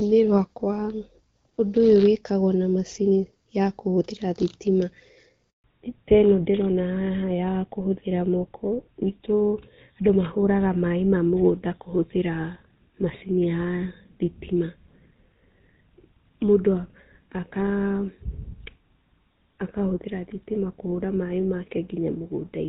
rwakwa ũndũ ũyũ wĩkagwo na macini ya kũhũtihĩra thitima, ta ĩno ndĩrona haha ya kũhũthĩra moko. Gwitũ andũ mahũraga maaĩ ma mũgũnda kũhũthĩra macini ya thitima. Mũndũ akahũthĩra thitima kũhũra maaĩ make nginya mũgũndainĩ